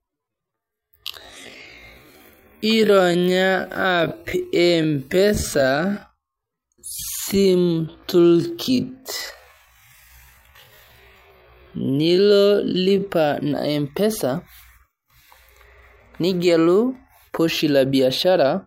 Ironya app empesa, Sim toolkit, nilo lipa na mpesa, negelu poshi la biashara,